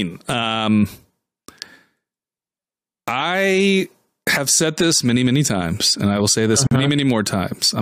Um, I have said this many, many times, and I will say this uh-huh. many, many more times. I'm